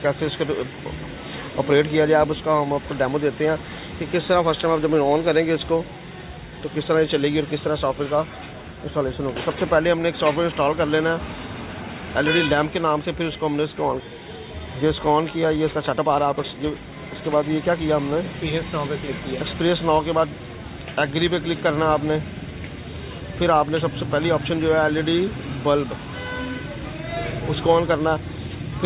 कैसे इसको ऑपरेट किया जाए आप उसका हम आपको डेमो देते हैं कि किस तरह फर्स्ट टाइम आप जब ऑन करेंगे इसको तो किस तरह ये चलेगी और किस तरह सॉफ्टवेयर का इंस्टॉलेशन होगा सबसे पहले हमने एक सॉफ्टवेयर इंस्टॉल कर लेना है एलईडी लैम्प e के नाम से फिर उसको हमने इसको ऑन ये इसको ऑन किया ये इसका सेटअप आ रहा है आपको ये उसके बाद ये क्या किया हमने एक्सप्रेस नाव क्लिक किया नाव के बाद एग्री पे क्लिक करना आपने फिर आपने सबसे पहली ऑप्शन जो है एलईडी बल्ब उसको ऑन करना फिर